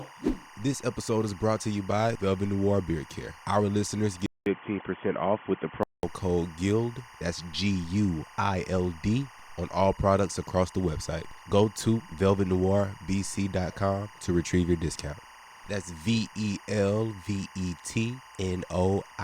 this episode is brought to you by Velvet Noir Beard Care. Our listeners get 15% off with the promo code GUILD, that's G U I L D, on all products across the website. Go to velvetnoirbc.com to retrieve your discount. That's V E L V E T N O